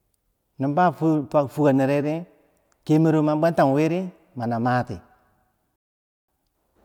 non ba fumba fuwoka nere ri kemero no bwanta wiri mana mati,